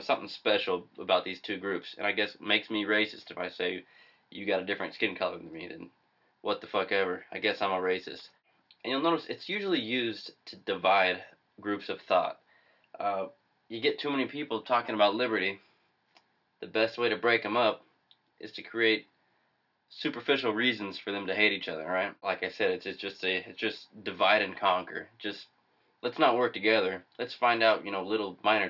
something special about these two groups. And I guess makes me racist if I say you got a different skin color than me, then what the fuck ever. I guess I'm a racist. And you'll notice it's usually used to divide groups of thought. Uh, you get too many people talking about liberty, the best way to break them up is to create superficial reasons for them to hate each other, right? Like I said, it's, it's just a it's just divide and conquer. Just let's not work together. Let's find out, you know, little minor